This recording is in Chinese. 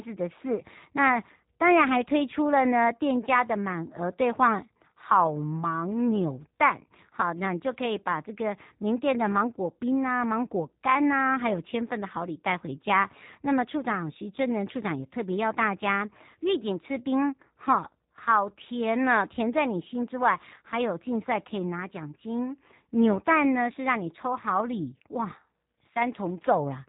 四的四，那当然还推出了呢，店家的满额兑换好芒扭蛋，好，那你就可以把这个名店的芒果冰啊、芒果干呐，还有千份的好礼带回家。那么处长徐正仁处长也特别要大家预警吃冰，哈，好甜呢，甜在你心之外，还有竞赛可以拿奖金。扭蛋呢是让你抽好礼哇，三重奏啦！